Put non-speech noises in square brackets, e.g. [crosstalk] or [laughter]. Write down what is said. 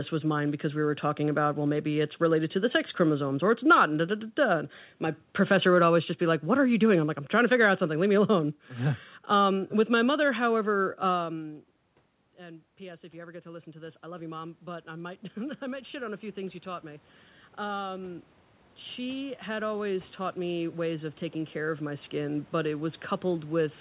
was mine because we were talking about, well, maybe it's related to the sex chromosomes or it's not. And da, da, da, my professor would always just be like, What are you doing? I'm like, I'm trying to figure out something. Leave me alone. [laughs] um, with my mother, however, um, and P.S. If you ever get to listen to this, I love you, mom, but I might [laughs] I might shit on a few things you taught me. Um, she had always taught me ways of taking care of my skin, but it was coupled with